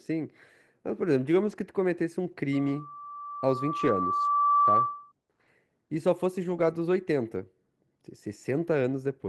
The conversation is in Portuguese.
assim. Mas, por exemplo, digamos que tu cometesse um crime aos 20 anos, tá? E só fosse julgado aos 80 60 anos depois,